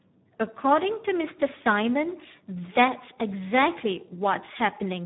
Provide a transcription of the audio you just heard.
according to Mister Simon that's exactly what's happening